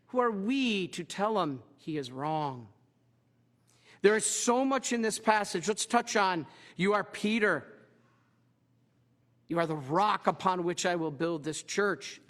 are we to tell him he is wrong? There is so much in this passage. Let's touch on you are Peter. You are the rock upon which I will build this church.